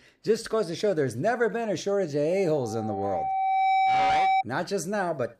Just goes to show there's never been a shortage of a-holes in the world. All right, not just now, but